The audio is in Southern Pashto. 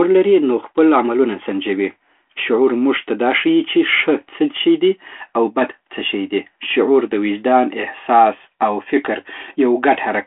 لري، نو خپل عملونه سنجوي. شعور موږ ته دا ښيي چې ښه څه شی دی او بد څه شی دی. شعور د وجدان، احساس او فکر یو ګډ حرکت